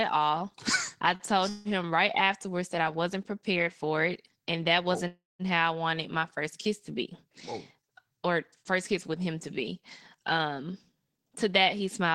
at all. I told him right afterwards that I wasn't prepared for it and that wasn't Whoa. how I wanted my first kiss to be. Whoa. Or first kiss with him to be. Um, to that he smiled